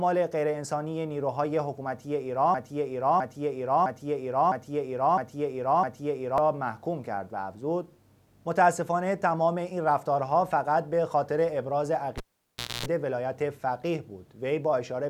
اعمال غیرانسانی نیروهای حکومتی ایران را محکوم کرد و افزود متاسفانه تمام این رفتارها فقط به خاطر ابراز عقیده مورد ولایت فقیه بود وی با اشاره